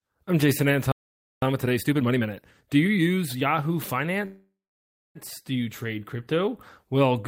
I'm Jason Anton with today's Stupid Money Minute. Do you use Yahoo Finance? Do you trade crypto? Well,